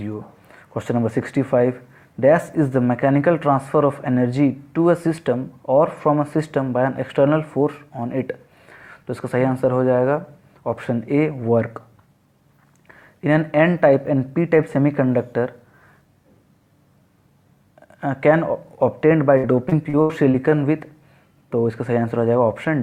Question number sixty five Dash is the mechanical transfer of energy to a system or from a system by an external force on it. तो इसका सही answer हो जाएगा option A work in an N type and P type semiconductor can obtained by doping pure silicon with तो इसका सही answer हो जाएगा ऑप्शन